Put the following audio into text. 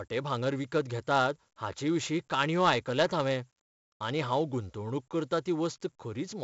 खोटे भांगर विकत घेतात हाचे विशीं काणयो आयकल्यात हांवें, आनी हांव गुंतवणूक करता ती वस्त खरीच